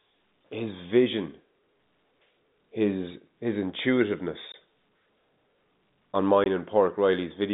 his vision, his his intuitiveness on mine and Pork Riley's